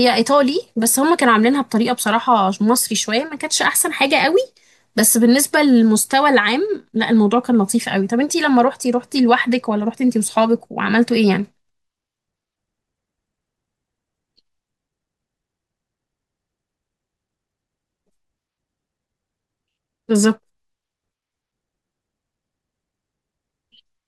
هي ايطالي بس هم كانوا عاملينها بطريقه بصراحه مصري شويه ما كانتش احسن حاجه قوي بس بالنسبه للمستوى العام لا الموضوع كان لطيف قوي طب انتي لما روحتي روحتي لوحدك ولا روحتي انتي وصحابك وعملتوا ايه يعني بالظبط